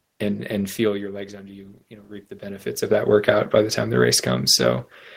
and and feel your legs under you you know reap the benefits of that workout by the time the race comes so